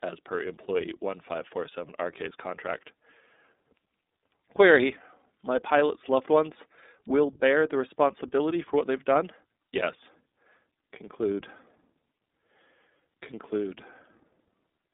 as per employee 1547 RK's contract. Query My pilot's loved ones will bear the responsibility for what they've done? Yes. Conclude. Conclude.